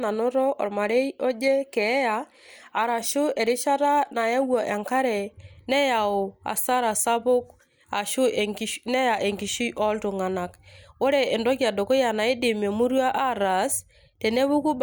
nanoto olmarei ojee keeya arashu erishata naewuo enkare neyau hasara sapuk aashu neya enkishui oltunganak .Wore entoki edukuya naidim emurua ataas tenepuku